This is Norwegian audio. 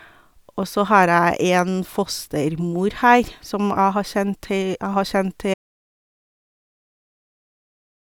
Og så har jeg en fostermor her, som jeg har kjent i jeg har kjent